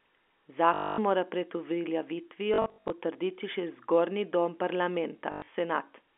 Zakon mora pred uveljavitvijo potrditi še zgornji dom parlamenta, senat.